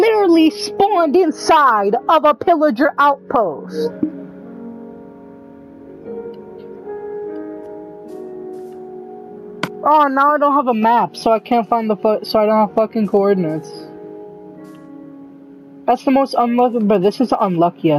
literally spawned inside of a pillager outpost. Oh, now I don't have a map, so I can't find the so I don't have fucking coordinates. That's the most unlucky, but this is unlucky as